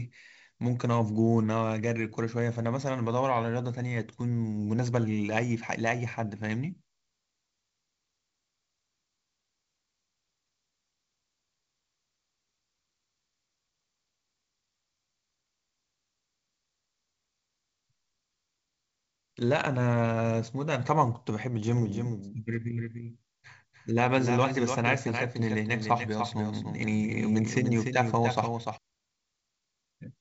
ممكن اقف جون أو اجري الكوره شويه فانا مثلا بدور على رياضه تانية تكون مناسبه لاي ف- لاي حد فاهمني لا انا اسمه إيه ده انا طبعا كنت بحب الجيم وبستمر فيه لا بنزل لوحدي بس انا عارف الكابتن اللي هناك صاحبي اصلا يعني من سني وبتاع فهو صاحبي